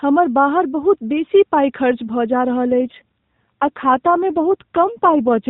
हमर बाहर बहुत बेसी पाई खर्च भऽ जा रहल अछि आ खातामे बहुत कम पाइ